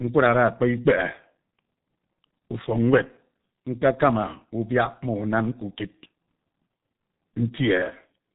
nkurade akpa ikpehe ufok nwed nkekama ubiak ma unam ke ukid ntie